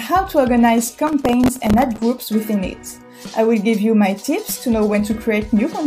how to organize campaigns and ad groups within it. I will give you my tips to know when to create new